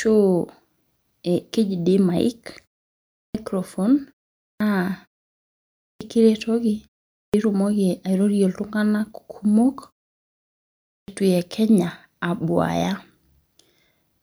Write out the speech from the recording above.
keji doii mic microphone naa ekiretoki pitumoki airorei iltung'ana kumok etu eikenya abuaya.